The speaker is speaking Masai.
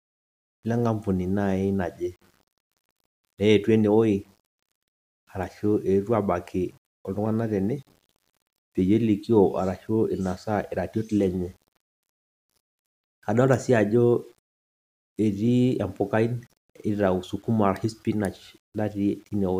lenkampuni nai naje. Neetuo enewoi, arashu eetuo abaki iltung'anak tene, peyie elikio arashu inasaa iratiot lenye. Adolta si ajo etii empukai nitau sukuma arashu spinach natii inewoi.